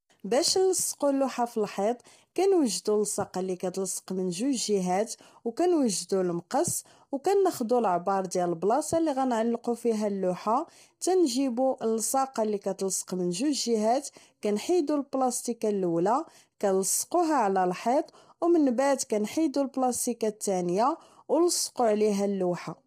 باش نلصقو اللوحة فالحيط كنوجدو اللصاقة اللي كتلصق من جوج جيهات و كنوجدو المقص و كناخدو العبار ديال البلاصة اللي غنعلقو فيها اللوحة تنجيبو اللصاقة اللي كتلصق من جوج جيهات كنحيدو البلاسيكة الاو لا كنلصقوها على الحيط و من بعد كنحيدو البلاستيكة التانية و نصلقو عليها اللوحة